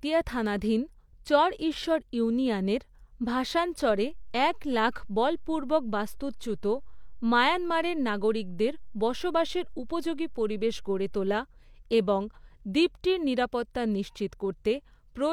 থানাধীন চরঈশ্বর ইউনিয়নের ভাসানচরে এক লাখ বলপূর্বক বাস্তুচ্যুত মায়ানমারের নাগরিকদের বসবাসের উপযোগী পরিবেশ গড়ে তোলা এবং দ্বীপটির নিরাপত্তা নিশ্চিত করতে